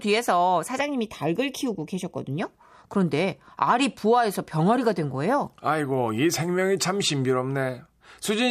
뒤에서 사장님이 닭을 키우고 계셨거든요. 그런데 알이 부화해서 병아리가 된 거예요. 아이고 이 생명이 참 신비롭네. 수진